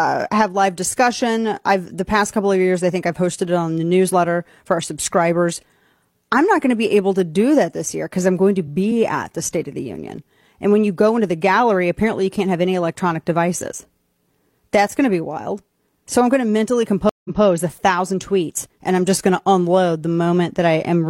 uh, have live discussion. I've the past couple of years, I think I've hosted it on the newsletter for our subscribers. I'm not going to be able to do that this year because I'm going to be at the State of the Union. And when you go into the gallery, apparently you can't have any electronic devices. That's going to be wild. So I'm going to mentally compose a thousand tweets and I'm just going to unload the moment that I am